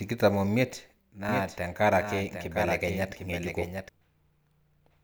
etikitam omiet naa tenkaraki nkibelekenyat ngejuko